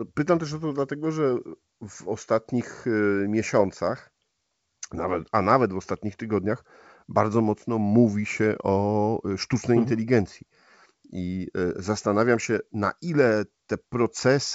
pytam też o to dlatego, że w ostatnich miesiącach, nawet, a nawet w ostatnich tygodniach, bardzo mocno mówi się o sztucznej mhm. inteligencji. I e, zastanawiam się, na ile te procesy